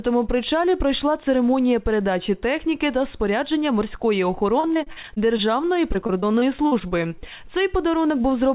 причалі пройшла церемонія передачі техніки та спорядження морської охорони Державної прикордонної служби. Цей подарунок був